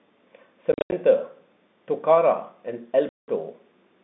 Samantha Toccara and Alberto